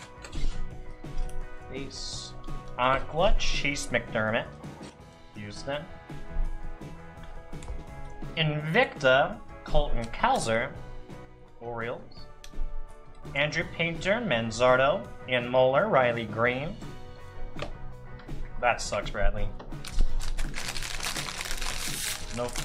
Chase McDermott, Houston. Invicta, Colton Cowser, Orioles. Andrew Painter, Manzardo, and Moeller, Riley Greene. That sucks, Bradley. No fun.